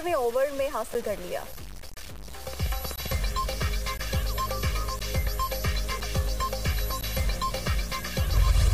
over में हासिल कर लिया